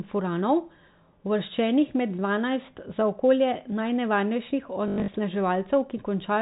furanov, uvrščenih med dvanajst za okolje najnevarnejših onesnaževalcev, ki končajo